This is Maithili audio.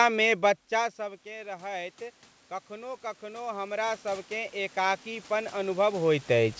बच्चासभकेँ रहैत कखनो कखनो हमरासभकेँ एकाकीपन अनुभव होइत अछि।